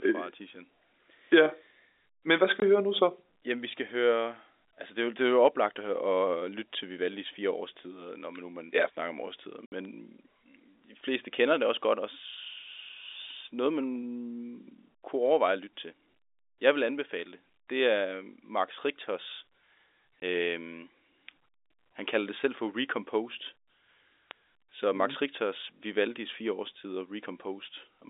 fra øh, Tishan. Ja. Men hvad skal vi høre nu så? Jamen, vi skal høre Altså, det er, jo, det er jo oplagt at, at lytte til Vivaldis fire årstider, øh, når man nu man ja. snakker om årstider. Men de fleste kender det også godt, og noget, man kunne overveje at lytte til. Jeg vil anbefale det. Det er Max Richters, øh, han kalder det selv for Recomposed. Så Max mm. Richters Vivaldis fire årstider, Recomposed. Og